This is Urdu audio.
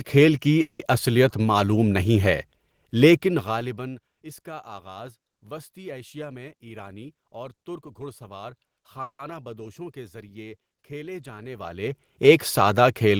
کھیل کی اصلیت معلوم نہیں ہے، لیکن غالباً اس کا آغاز وسطی ایشیا میں ایرانی اور ترک گھڑ سوار، خانہ بدوشوں کے ذریعے کھیلے جانے والے ایک سادہ کھیل